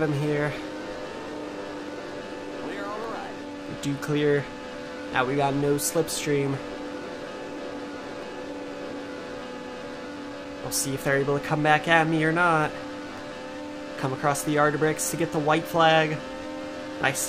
him here. do clear. Now we got no slipstream. We'll see if they're able to come back at me or not. Come across the bricks to get the white flag. Nice